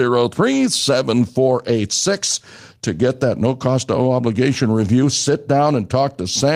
203 7486 to get that no cost to no obligation review, sit down and talk to Sam